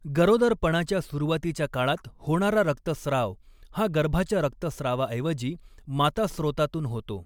गरोदरपणाच्या सुरुवातीच्या काळात होणारा रक्तस्राव हा गर्भाच्या रक्तस्रावाऐवजी माता स्रोतातून होतो.